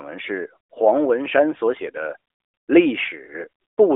文是黄文山所写的《历史不